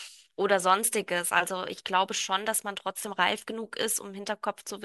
oder sonstiges. Also ich glaube schon, dass man trotzdem reif genug ist, um im Hinterkopf zu